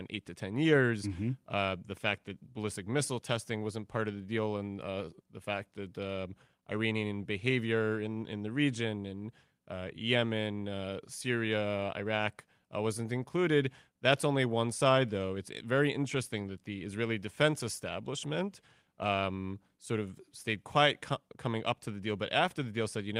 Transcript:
eight to 10 years, mm-hmm. uh, the fact that ballistic missile testing wasn't part of the deal, and uh, the fact that um, Iranian behavior in, in the region, in uh, Yemen, uh, Syria, Iraq, uh, wasn't included. That's only one side, though. It's very interesting that the Israeli defense establishment um, sort of stayed quiet co- coming up to the deal, but after the deal said, you